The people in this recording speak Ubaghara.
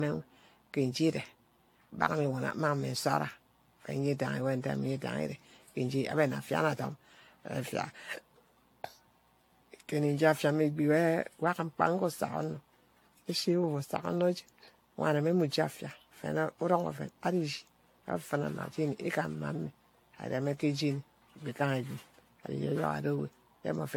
neh ke ingire, uba mi uwuna mmang mme nsaria oven orwidarghi wer ndem íre. abe nne affia nna adom, effia ínje affia mme egbi weh ngwang usaher onor îshi wu uu sagha onor wana mme mmuje affia. ufene udong oven ari eshi ari mfuna mma jeni ugam mme ame. areme ke j́ení. egbi gaha egbi urem oven